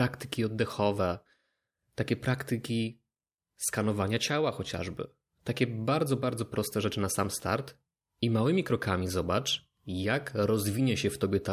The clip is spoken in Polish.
praktyki oddechowe, takie praktyki skanowania ciała chociażby. Takie bardzo, bardzo proste rzeczy na sam start i małymi krokami zobacz, jak rozwinie się w Tobie ta